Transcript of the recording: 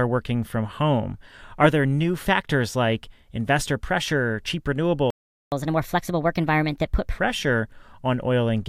are working from home? Are there new factors like investor pressure, cheap renewables, and a more flexible work environment that put pressure on oil and